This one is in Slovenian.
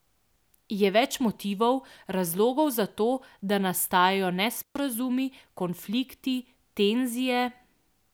Je več motivov, razlogov za to, da nastajajo nesporazumi, konflikti, tenzije ...